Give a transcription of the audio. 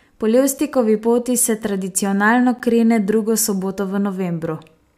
Po Levstikovi poti se tradicionalno krene drugo soboto v novembru.